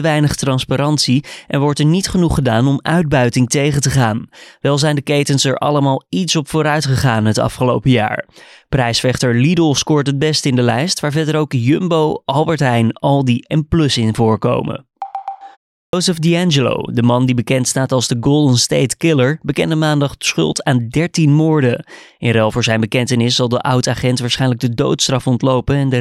weinig transparantie en wordt er niet genoeg gedaan om uitbuiting tegen te gaan. Wel zijn de ketens er allemaal iets op vooruit gegaan het afgelopen jaar. Prijsvechter Lidl scoort het best in de lijst, waar verder ook Jumbo, Albert Heijn, Aldi en Plus in voorkomen. Joseph D'Angelo, de man die bekend staat als de Golden State Killer, bekende maandag schuld aan 13 moorden. In ruil voor zijn bekentenis zal de oud-agent waarschijnlijk de doodstraf ontlopen en de